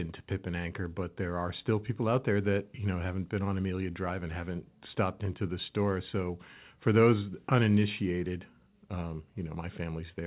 been to Pip and Anchor, but there are still people out there that, you know, haven't been on Amelia Drive and haven't stopped into the store. So, for those uninitiated, um, you know, my family's